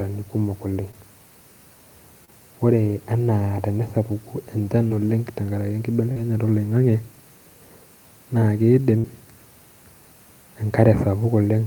kumok oleng'. Ore anaa tenasupuku enchan oleng' te nkaraki enkibelekenyata oloing'ang'e naa keidim enkare sapuk